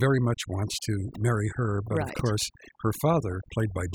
very much wants to marry her, but right. of course, her father, played by